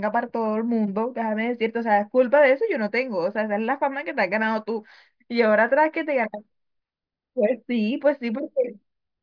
para todo el mundo. Déjame decirte, o sea, es culpa de eso yo no tengo. O sea, esa es la fama que te has ganado tú. Y ahora atrás que te ganas. Pues sí, pues sí, porque,